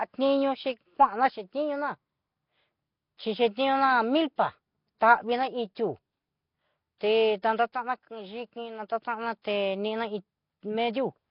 niño xhi, kuan'na xhin niño ná, xhi xhiniño ná milpa, tavina itiú té ta nratan yignina tataná té ninna mediú